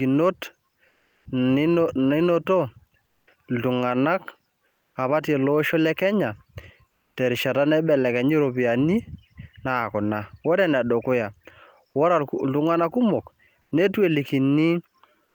ngolikinot nino ninoto iltunganak apa tele osho lekenya terishata naibelenyi ropiyiani terishata naibelekenyi ropiyiani naa kuna ,ore iltunganak kumok neitu elikini